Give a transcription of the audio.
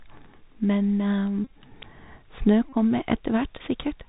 Men snø kommer etter hvert, sikkert.